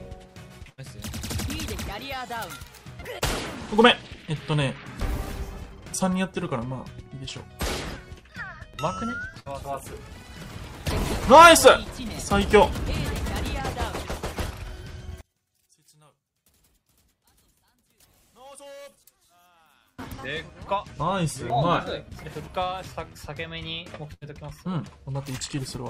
ナイスごめんえっとね3人やってるからまあいいでしょうマークねシャワーかわすナイス最強切なうナイスああでっかナイスうまいふっかさ避け目にもう2人ときますうんこうなって1キルするわ